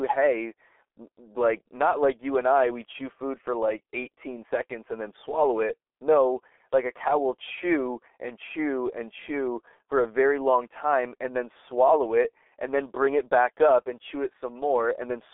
hay like not like you and I we chew food for like 18 seconds and then swallow it. No, like a cow will chew and chew and chew for a very long time and then swallow it and then bring it back up and chew it some more and then